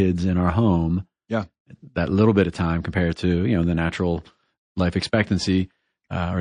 kids in our home, yeah, that little bit of time compared to you know the natural life expectancy uh, or